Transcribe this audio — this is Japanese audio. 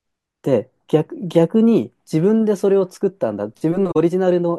で、逆、逆に自分でそれを作ったんだ、自分のオリジナルの